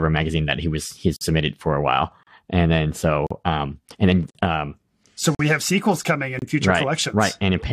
magazine that he was he submitted for a while, and then so um and then um. So we have sequels coming in future right, collections, right? And